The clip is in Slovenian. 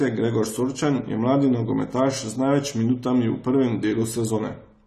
Gregor Sorčan je mladi nogometaš z največ minutami v prvem delu sezone.